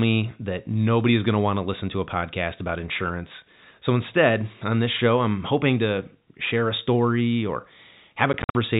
me that nobody is going to want to listen to a podcast about insurance. So instead, on this show, I'm hoping to share a story or have a conversation